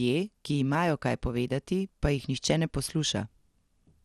ki imajo kaj povedati, pa jih nihče ne posluša.